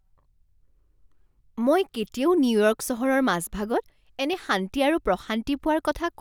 মই কেতিয়াও নিউয়ৰ্ক চহৰৰ মাজভাগত এনে শান্তি আৰু প্ৰশান্তি পোৱাৰ কথা